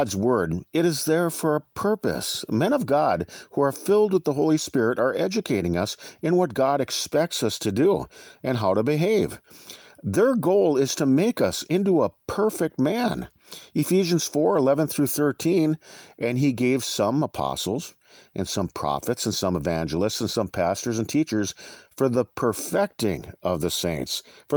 Word, it is there for a purpose. Men of God who are filled with the Holy Spirit are educating us in what God expects us to do and how to behave. Their goal is to make us into a perfect man. Ephesians 4 11 through 13. And he gave some apostles, and some prophets, and some evangelists, and some pastors and teachers for the perfecting of the saints, for